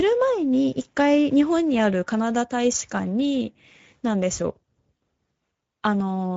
る前に一回日本にあるカナダ大使館になんでしょうあの